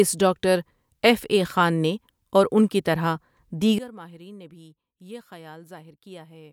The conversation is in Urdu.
Us doctor F A Khan نے اور ان کی طرح دیگر ماہرین نے بھی یہ خیال ظاہر کیا ہے ۔